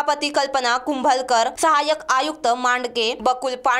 सभापति कल्पना कुंभल भांडरकर सहायक आयुक्त मांडके बकुल पांड